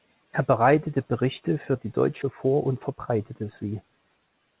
Er bereitete Berichte für die deutschsprachige vor und verbreitete sie.